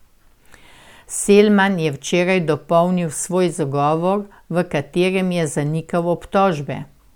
Selman je včeraj dopolnil svoj zagovor, v katerem je zanikal obtožbe.